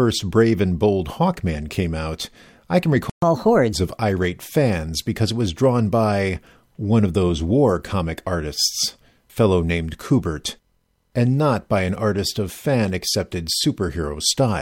first Brave and Bold Hawkman came out, I can recall hordes of irate fans because it was drawn by one of those war comic artists, fellow named Kubert, and not by an artist of fan accepted superhero style.